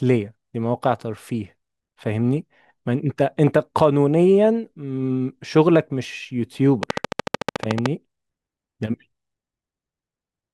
تسليه دي مواقع ترفيه فاهمني ما انت انت قانونيا مم، شغلك مش يوتيوبر فاهمني ده مش-